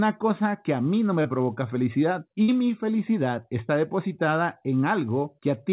cosa que a mí no me provoca felicidad y mi felicidad está depositada en algo que a ti